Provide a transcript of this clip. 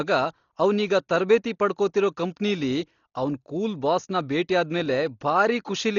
ಮಗ ಅವ್ನೀಗ ತರ್ಬೇತಿ ಪಡ್ಕೊತಿರೋ ಕಂಪ್ನಿಲಿ ಅವ್ನ್ ಕೂಲ್ ಬಾಸ್ನ ಭೇಟಿಯಾದ್ಮೇಲೆ ಭಾರಿ ಖುಷಿಲಿದ್ದ.